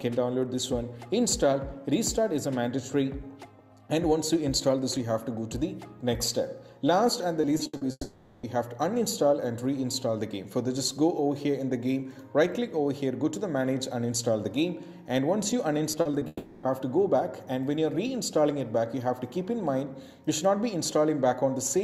can download this one. Install, restart is a mandatory and once you install this you have to go to the next step Last and the least step is you have to uninstall and reinstall the game. For that just go over here in the game, right click over here, go to the manage, uninstall the game. And once you uninstall the have to go back and when you're reinstalling it back, you have to keep in mind you should not be installing back on the same